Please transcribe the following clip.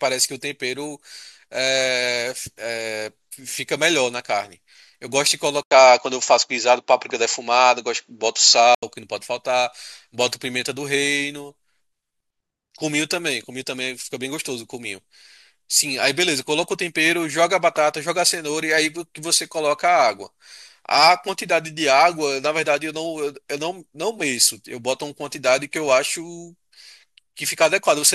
parece que o tempero é, f- é, fica melhor na carne. Eu gosto de colocar, quando eu faço guisado, páprica defumada, gosto, boto sal, que não pode faltar, boto pimenta do reino. Cominho também, cominho também fica bem gostoso, cominho. Sim, aí beleza, coloca o tempero, joga a batata, joga a cenoura e aí vo- que você coloca a água. A quantidade de água, na verdade, eu não, eu eu não, não meço. Eu boto uma quantidade que eu acho que fica adequada. Você